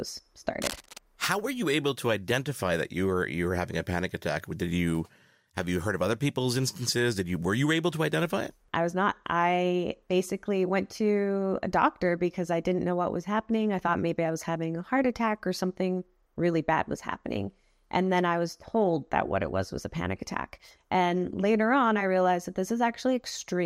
was started. How were you able to identify that you were you were having a panic attack? Did you have you heard of other people's instances? Did you were you able to identify it? I was not. I basically went to a doctor because I didn't know what was happening. I thought maybe I was having a heart attack or something really bad was happening. And then I was told that what it was was a panic attack. And later on, I realized that this is actually extremely